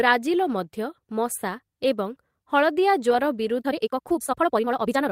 Brazil ମଧ୍ୟ ମଶା ଏବଂ ହଳଦିଆ ଜ୍ୱର ବିରୁଦ୍ଧରେ ଏକ ଖୁବ୍‌ ସଫଳ ପରିମଳ ଅଭିଯାନର